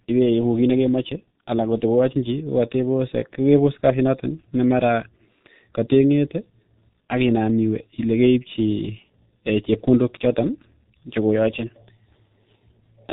ih , ibeibu kit nekemache anan atkoyachin chi , kokebos kasit noton mara katen, ng'ete akinaam iwe Ile keibchi chebkondok choton ih koyachin.